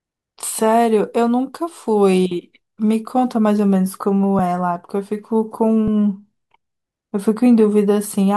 Sério, eu nunca fui. Me conta mais ou menos como é lá, porque eu fico com. Eu fico em dúvida assim,